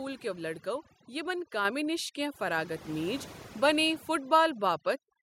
کٮ۪و لٔڑکو ، یمن كامہِ نِشہِ کٮ۪نٛہہ فراغتھ میج ، بنییہِ فٹ بال باپت